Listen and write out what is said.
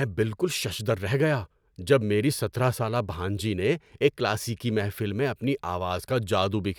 بالکل ششدر رہ گیا جب میری سترہ سالہ بھانجی نے ایک کلاسیکی محفل میں اپنی آواز کا جادو